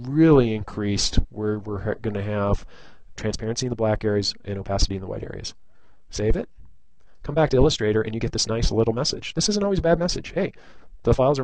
really increased where we're going to have transparency in the black areas and opacity in the white areas. Save it. Come back to Illustrator and you get this nice little message. This isn't always a bad message. Hey, the files are